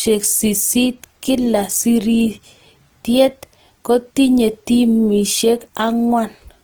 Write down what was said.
sisiit, kila sirityeet kotinye timisiek ang'wan